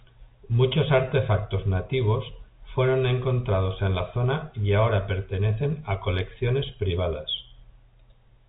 Muchos artefactos nativos fueron encontrados en la zona y ahora pertenecen a colecciones privadas.